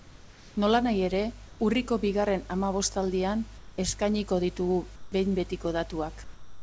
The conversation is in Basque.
Nolanahi ere, urriko bigarren hamabostaldian eskainiko ditugu behin betiko datuak.